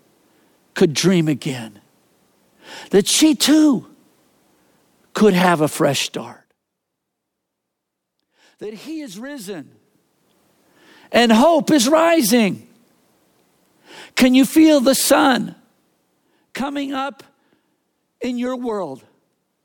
could dream again, that she too could have a fresh start, that He is risen and hope is rising. Can you feel the sun coming up in your world?